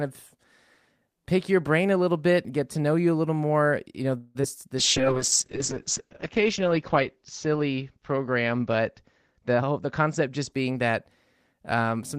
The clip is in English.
of pick your brain a little bit, get to know you a little more. You know, this this show is is occasionally quite silly program, but the whole the concept just being that um,